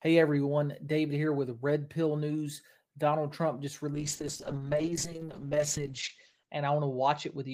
Hey everyone, David here with Red Pill News. Donald Trump just released this amazing message, and I want to watch it with you.